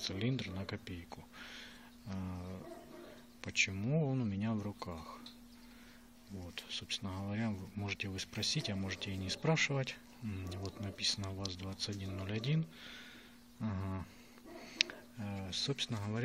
цилиндр на копейку. Э, почему он у меня в руках? Вот, собственно говоря, можете вы спросить, а можете и не спрашивать. Вот написано у ВАЗ-2101. Ага. Собственно говоря,